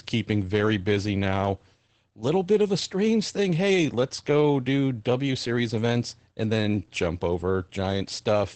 keeping very busy now little bit of a strange thing. Hey, let's go do W Series events and then jump over giant stuff